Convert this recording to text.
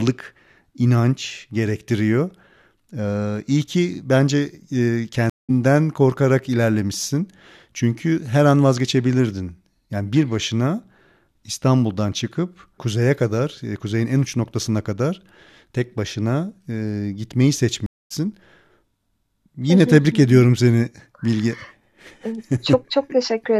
karalık inanç gerektiriyor. Ee, iyi ki bence kendinden korkarak ilerlemişsin. Çünkü her an vazgeçebilirdin. Yani bir başına İstanbul'dan çıkıp kuzeye kadar, e, kuzeyin en uç noktasına kadar tek başına e, gitmeyi seçmişsin. Yine tebrik ediyorum seni Bilge. çok çok teşekkür